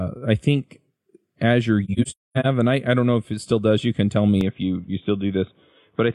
I think Azure used to have, and I, I don't know if it still does. You can tell me if you, you still do this, but I